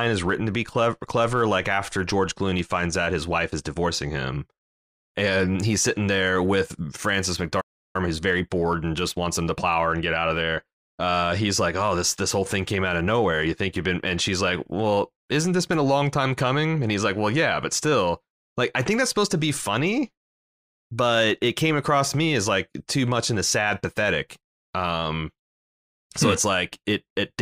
is written to be clever, clever. Like after George Clooney finds out his wife is divorcing him, and he's sitting there with Frances McDormand, who's very bored and just wants him to plow her and get out of there. Uh, he's like, "Oh, this this whole thing came out of nowhere. You think you've been?" And she's like, "Well, isn't this been a long time coming?" And he's like, "Well, yeah, but still, like, I think that's supposed to be funny, but it came across me as like too much in a sad, pathetic. Um, so hmm. it's like it it